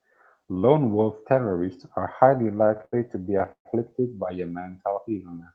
Lone wolf terrorists are highly likely to be afflicted by a mental illness.